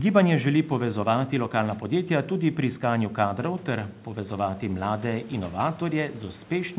Gibanje želi povezovati lokalna podjetja tudi pri iskanju kadrov ter povezovati mlade inovatorje z uspešnimi